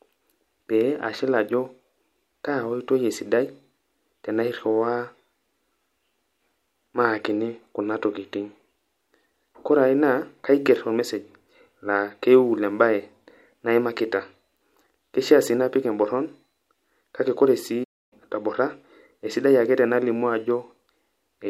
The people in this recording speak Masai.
pee ashilajokaa oitoi esidai tenairiwaa maakini kuna tokitin. Kore ae naa kaiger or message laa keul embae naimakita. Kishaa sii napik emboron ,kake ore sii atomora , esidai ake tenalimu akoeitu